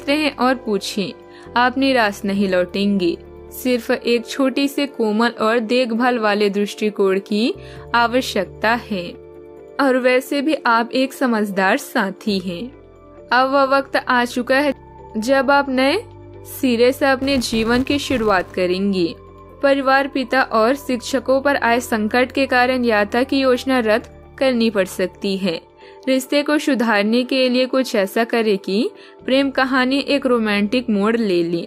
रहें और पूछें आप निराश नहीं लौटेंगी सिर्फ एक छोटी से कोमल और देखभाल वाले दृष्टिकोण की आवश्यकता है और वैसे भी आप एक समझदार साथी हैं अब वह वक्त आ चुका है जब आप नए सिरे से अपने जीवन की शुरुआत करेंगी परिवार पिता और शिक्षकों पर आए संकट के कारण यात्रा की योजना रद्द करनी पड़ सकती है रिश्ते को सुधारने के लिए कुछ ऐसा करे कि प्रेम कहानी एक रोमांटिक मोड़ ले ले